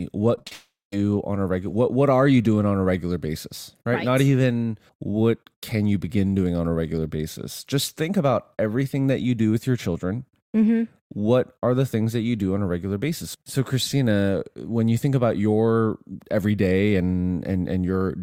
what can do on a regular what what are you doing on a regular basis, right? right? Not even what can you begin doing on a regular basis. Just think about everything that you do with your children. Mm-hmm. What are the things that you do on a regular basis? So, Christina, when you think about your everyday and and and your